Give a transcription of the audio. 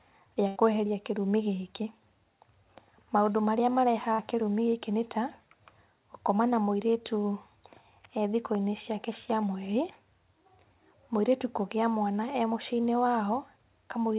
rĩa kũeheria kĩrumi gĩkĩ. Maundũ marĩa marehaga kĩrumi gĩkĩ nĩ ta, gũkoma na mũirĩtu e thikũ-inĩ ciake cia mweri, mũirĩtu kũgĩa mwana e mũciĩ-inĩ wao kamũira